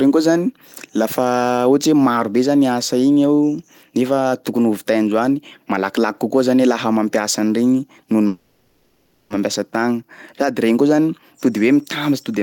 regny koa zany, lafa ohatsy hoe maro be zany asa igny ao nefa tokony ho vitay androany malakilaky kokoa zany laha mampiasa an'iregny noho ny mampiasa tagna sady regny koa zany to de hoe mitambatry to de